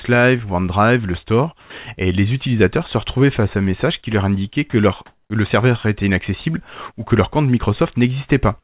Live, OneDrive, le store. Et les utilisateurs se retrouvaient face à un message qui leur indiquait que leur, le serveur était inaccessible ou que leur compte Microsoft n'existait pas